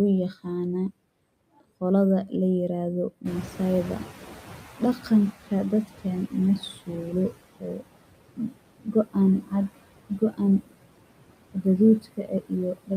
yiqaana qolada layirahdo maasayida. Dhaqanka dadka ma suulo oo go'an cad go'an guduudka eh iyo dharkan